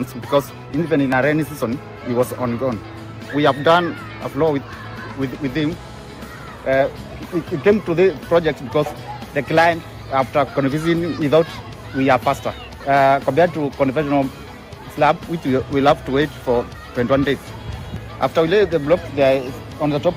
because even in a rainy season, he was on ground. We have done a floor with, with, with him. Uh, it, it came to the project because the client, after convincing, without, we are faster. Uh, compared to conventional slab, which we will have to wait for 21 days. After we lay the block, there is, on the top